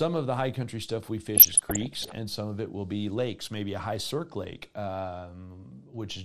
of the high country stuff we fish is creeks, and some of it will be lakes, maybe a high cirque lake, um, which is